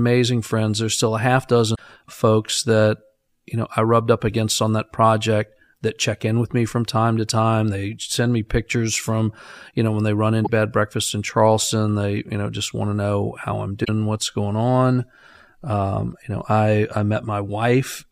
amazing friends there's still a half dozen folks that you know I rubbed up against on that project that check in with me from time to time. They send me pictures from, you know, when they run into bad breakfast in Charleston. They, you know, just want to know how I'm and what's going on. Um, you know, I I met my wife